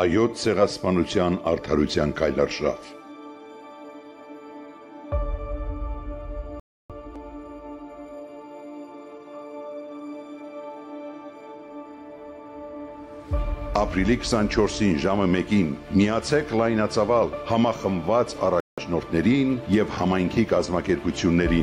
հայոց ցեղասպանության արդարության կայլարշավ։ Ապրիլի 24-ին ժամը 1-ին միացեք լայնածավալ համախմբված առաջնորդներին եւ համայնքի կազմակերպություններին